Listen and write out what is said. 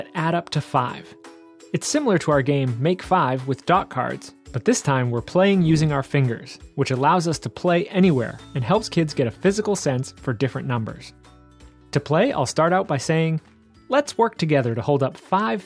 add up to five. It's similar to our game Make Five with dot cards, but this time we're playing using our fingers, which allows us to play anywhere and helps kids get a physical sense for different numbers. To play, I'll start out by saying, let's work together to hold up five